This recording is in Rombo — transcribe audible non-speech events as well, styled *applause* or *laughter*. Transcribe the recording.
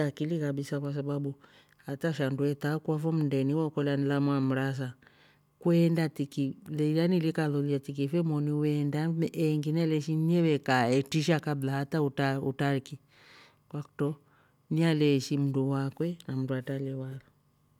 akili kabisa kwa sababu hata shandu etaakwa fo mndeni wekolya ni lamwa mrasa kweenda tiki yani likalolya fe moni weenda eengi neveeshi nevekaa *hesitation* tisha kabla hata uta- utaki kwakutro naleshi mndu wakwe na mndu atali wakwe.